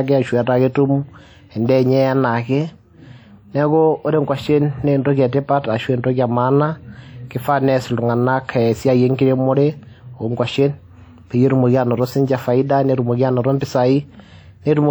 ashu etaa ketum endaa enye enaa ake. Neeku ore nkuashen nee entoki e tipat ashu entoki e maana kifaa nees iltung'anak esiai enkiremore oo nkuashen peyie etumoki aanoto siinche faida netumoki aanoto mpisai, netumoki